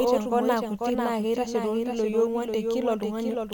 ootumoyu te nkop naa kutik naa keitashe tolkiloi oonguan te kila